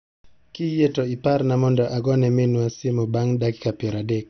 Kiyie to iparna mondo agone minwa simo bang' dakika piero adek.